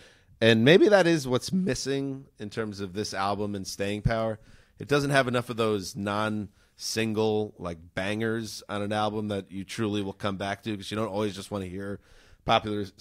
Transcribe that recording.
And maybe that is what's missing in terms of this album and staying power. It doesn't have enough of those non single like bangers on an album that you truly will come back to because you don't always just want to hear popular